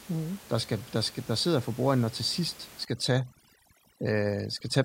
mm. der, skal, der, skal, der sidder for bordet, og til sidst skal tage, øh, skal tage